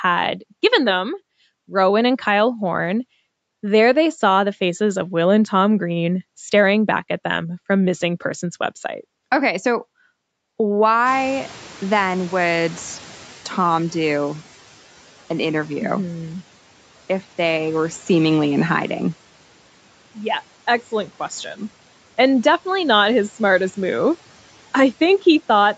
had given them, Rowan and Kyle Horn, there they saw the faces of Will and Tom Green staring back at them from Missing Persons website. Okay, so why then would Tom do an interview mm-hmm. if they were seemingly in hiding? Yeah, excellent question. And definitely not his smartest move. I think he thought